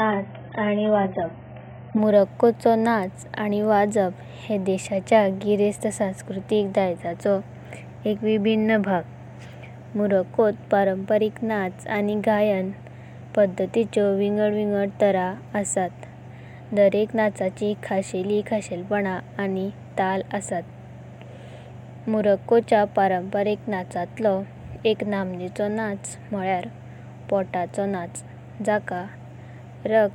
नाच आनी वाजपा। मोरोक्को चो नाच आनी वाजपा हे देशाचो गिरेस्त सांस्कृतिक धायजाचो विभीना भागा। मोरोक्को ता नाच आनी परमपारिक गायन पादतीचो विङड-विङड तारा अस्तात। आनी एक नाचातली खासेलिं खासेलपण आनी ताल अस्तात। मोरोक्को चा परमपारिक नाचांतलो एक नमाणेचो नाच म्हालयार पोटाचो नाच जाका रक्स